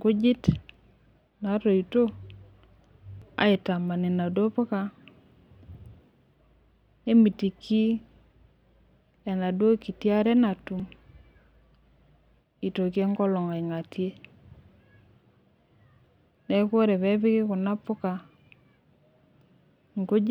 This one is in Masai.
nkujit naatoito. aitaman inaduoo puka. nemitiki enaduoo kiti are natum, itoki enkolong' aingatie. neeku ore peepiki Kuna puka nkujit,